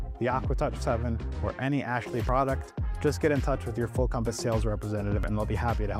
the AquaTouch 7, or any Ashly product, just get in touch with your Full Compass sales representative and they'll be happy to